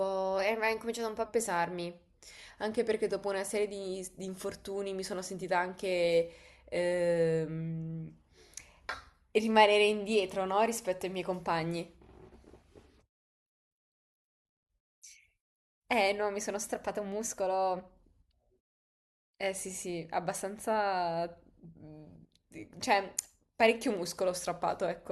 po'... era incominciato un po' a pesarmi, anche perché dopo una serie di, di infortuni mi sono sentita anche ehm, rimanere indietro, no? Rispetto ai miei compagni. Eh no, mi sono strappato un muscolo. Eh sì, sì, abbastanza... mm, Cioè, parecchio muscolo ho strappato, ecco.